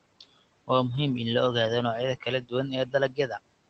Waa muhiim in la ogaado noocyada kala duwan ee dalagyada.